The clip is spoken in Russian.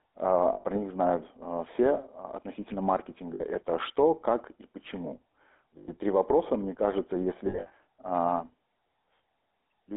про них знают все относительно маркетинга. Это что, как и почему. Вот эти три вопроса, мне кажется, если